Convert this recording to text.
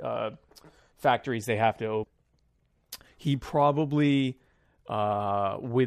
factories they have to open, he probably with